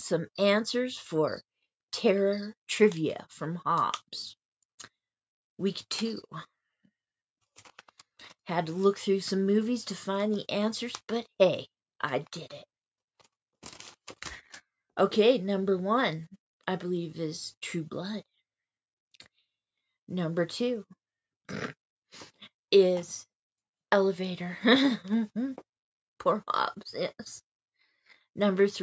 some answers for Terror Trivia from Hobbs. Week 2. Had to look through some movies to find the answers, but hey, I did it. Okay, number 1, I believe, is True Blood. Number 2, is elevator. Poor Hobbs, yes. Number